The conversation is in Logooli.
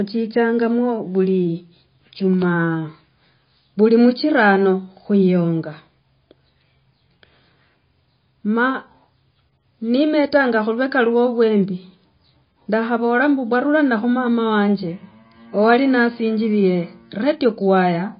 nekhutsitsanga mwo vuli jumaa, vuli muchirano khuyiyonga. Ma nimetanga khulweka lwo vwembi ndakhavala mbu vwarulana khu mama wanje wali nasinjirile ready choir